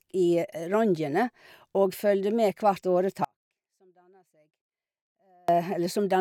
i rongen og fulgte med hvert åretak eller som danna